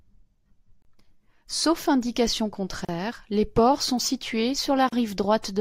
Sauf indication contraire, les ports sont situés sur la rive droite de